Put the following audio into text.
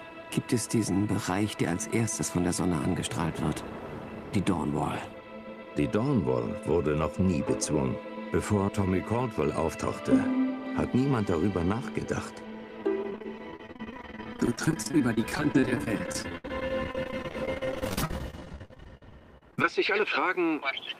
gibt es diesen Bereich, der als erstes von der Sonne angestrahlt wird. Die Dornwall. Die Dornwall wurde noch nie bezwungen. Bevor Tommy Caldwell auftauchte, hat niemand darüber nachgedacht. Du trittst über die Kante der Welt. Was sich alle fragen,